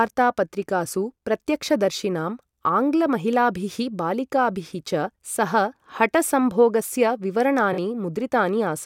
वार्त्ता पत्रिकासु प्रत्यक्षदर्शिनां, आङ्ग्ल महिलाभिः बालिकाभिः च सह हठसंभोगस्य विवरणानि मुद्रितानि आसन्।